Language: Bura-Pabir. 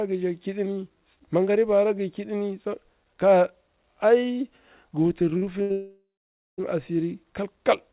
gi jakti ƙidɨni, mangariba hara gi ƙiɗini, ka ai ngi wuti rufin asiri kal kal